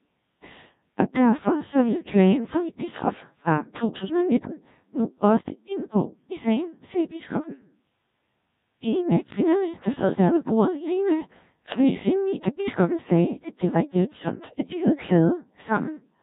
Og derfor så ville klagen fra Vigdis Hof fra 2019 nu også indgå i sagen, sagde biskoppen. En af kvinderne, der sad der ved bordet, Lena, fnøs indeni, da biskoppen sagde, at det var hjælpsomt, at de havde klaget sammen.